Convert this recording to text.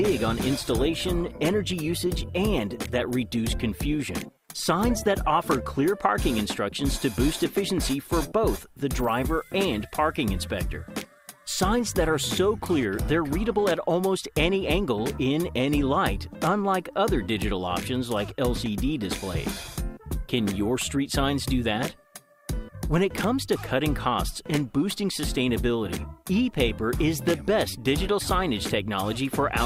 big on installation, energy usage, and that reduce confusion. Signs that offer clear parking instructions to boost efficiency for both the driver and parking inspector. Signs that are so clear they're readable at almost any angle in any light, unlike other digital options like LCD displays. Can your street signs do that? When it comes to cutting costs and boosting sustainability, e-paper is the best digital signage technology for